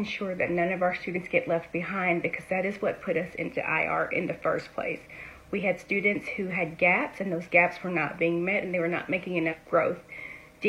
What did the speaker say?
ensure that none of our students get left behind because that is what put us into IR in the first place. We had students who had gaps, and those gaps were not being met, and they were not making enough growth